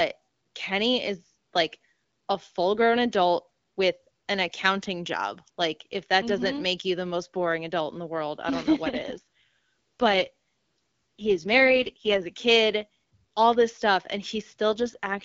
but kenny is like a full grown adult with an accounting job like if that doesn't mm-hmm. make you the most boring adult in the world i don't know what is but he is married he has a kid all this stuff and he's still just